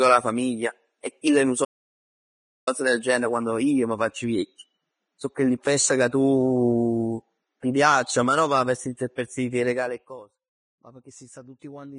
dà famiglia. E chill è nu sogn cosa del genere quann ij m' facc viecchj. So chelli fest cà tu ti piacciono, ma non p' 'a festa in se per se p' 'e regali e cos, ma pecchè si sta tutti quanti